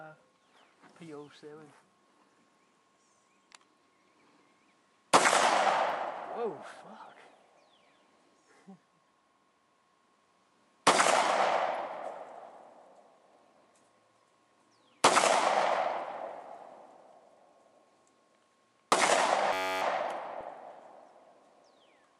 PO7. Oh, fuck.